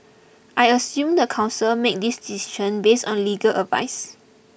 I assume the council made this decision based on legal advice